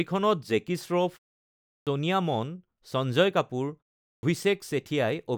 ছবিখনত জেকী শ্ৰফ, ছোনিয়া মন, সঞ্জয় কাপুৰ, অভিষেক ছেথিয়াই